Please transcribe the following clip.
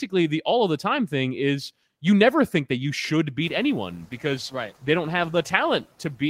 basically, the all of the time thing is you never think that you should beat anyone because right. they don't have the talent to beat